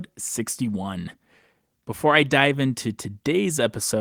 61. Before I dive into today's episode,